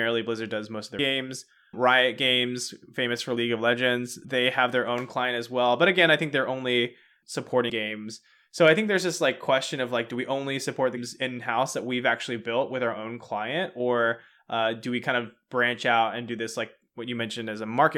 Blizzard does most of their games. Riot Games, famous for League of Legends, they have their own client as well. But again, I think they're only supporting games. So I think there's this like question of like, do we only support the games in house that we've actually built with our own client, or uh, do we kind of branch out and do this like what you mentioned as a marketplace